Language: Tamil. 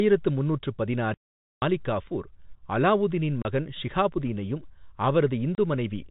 ஆயிரத்து முந்நூற்று பதினாறில் மாலிக் காஃபூர் அலாவுதீனின் மகன் ஷிஹாபுதீனையும் அவரது இந்து மனைவி